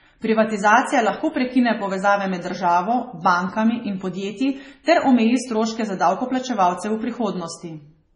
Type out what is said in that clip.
Privatizacija lahko prekine povezave med državo, bankami in podjetji ter omeji stroške za davkoplačevalce v prihodnosti.